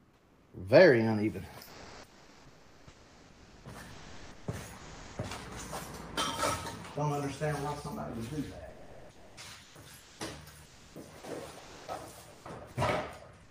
Very uneven. Don't understand why somebody would do that.